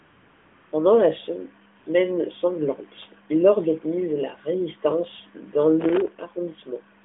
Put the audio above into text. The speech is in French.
Pendant la Semaine sanglante, il organise la résistance dans le arrondissement.